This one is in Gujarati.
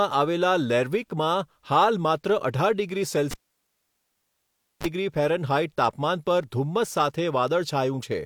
આવેલા લેર્વિકમાં હાલ માત્ર અઢાર ડિગ્રી સેલ્સિયસ ડિગ્રી ફેરનહાઈટ તાપમાન પર ધુમ્મસ સાથે વાદળછાયું છે.